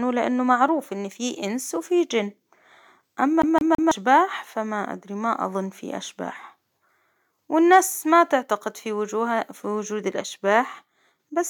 ولإنه معروف إنه في إنس وفي جن، أما الأشباح فما أدري ما أظن في أشباح، والناس ما تعتقد في وجوها في وجود الأشباح، بس